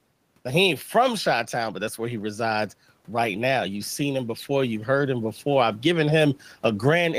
Now, he ain't from Chi Town, but that's where he resides right now. You've seen him before, you've heard him before. I've given him a grand